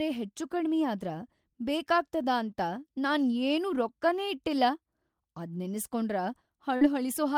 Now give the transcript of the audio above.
ಹೆಚ್ಚುಕಡ್ಮಿ ಆದ್ರ ಬೇಕಾಗ್ತದ ಅಂತ ನಾನ್‌ ಏನೂ ರೊಕ್ಕನೇ ಇಟ್ಟಿಲ್ಲ, ಅದ್ ನೆನಿಸ್ಕೊಂಡ್ರ ಹಳ್‌ಹಳಿಸೋ